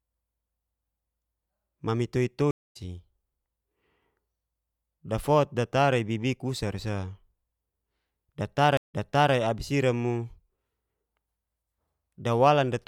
mama toi-toi si dafot datar bibi'i kusar'sa. Datara'i abis ira mo dawalan